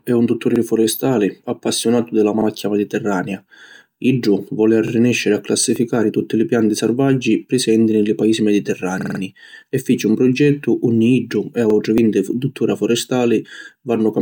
è un Dutturi Forestali appassionatu di la Macchia Mediterranea. Iddu voli arrinesciri a classificari tutti li pianti sarvaggi prisenti ni li Paisi mediterranei e fici un progettu unni iddu e autri vinti duttura forestali vannu